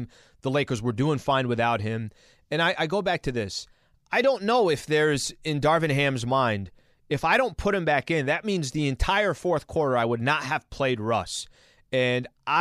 The Lakers were doing fine without him. And I, I go back to this. I don't know if there's in Darvin Ham's mind, if I don't put him back in, that means the entire fourth quarter I would not have played Russ. And I